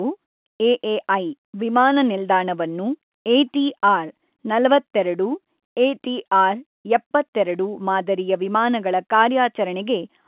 (AAI) ವಿಮಾನ ನಿಲ್ದಾಣವನ್ನು ATR ನಲವತ್ತೆರಡು /ಎಟಿಆರ್ ಎಪ್ಪತ್ತೆರಡು ಮಾದರಿಯ ವಿಮಾನಗಳ ಕಾರ್ಯಾಚರಣೆಗೆ